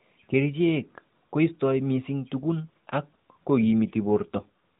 Kerichek koistoi missing tukun ak kokimit borto.